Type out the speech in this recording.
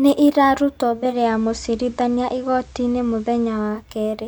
Nĩ irarutwo mbere ya mũcirithania igoti-inĩ mũthenya wa kerĩ.